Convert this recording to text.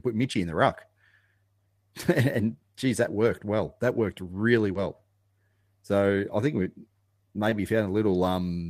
put Mitchy in the ruck, and, and geez, that worked well. That worked really well. So I think we maybe found a little, um,